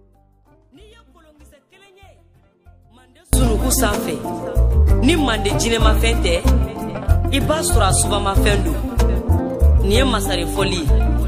sunuku sanfɛ ni mande jinɛmafɛn tɛ i b'a sɔrɔ a subamafɛn don nin ye masare fɔli ye